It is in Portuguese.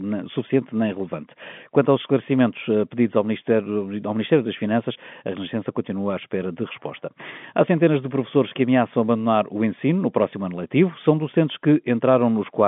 suficiente nem relevante. Quanto aos esclarecimentos eh, pedidos ao Ministério, ao Ministério das Finanças, a Renascença continua à espera de resposta. Há centenas de professores que ameaçam abandonar o ensino no próximo ano letivo. São docentes que entraram nos